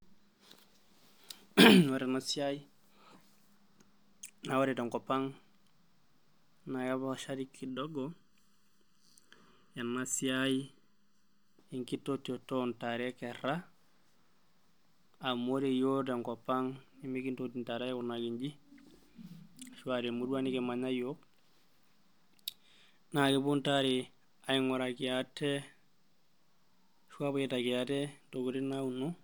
Ore enasiai, naa ore tenkop ang', naa kepaashari kidogo, enasiai enkitotioto ontare ekerra, amu ore yiok tenkop ang' nimikintoti ntare aikunaki inji, ashua temurua nikimanya yiok. Na kepuo ntare aing'uraki aate ashu apuo aitaki ate intokiting nauno,